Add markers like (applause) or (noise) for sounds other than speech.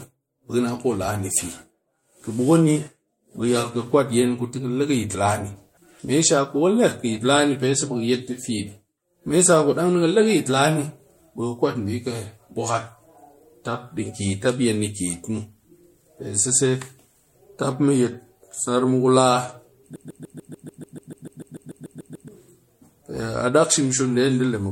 Bɨ ki na po lani fi kɨ bukun ni be yakal ka kwat yin ku tɨ kɨ le ki yit lani me shi kuka le kɨ yit lani bi yet tɨ fi ɗi. me she ku kɨ kwat bi ki but dɨ tap yin ni de kor pe sese tap mu yit sar mu ku la muw pe (hesitation) a dak sumusun de ni de le mu